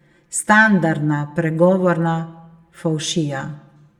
Standardna, pregovorna fovšija.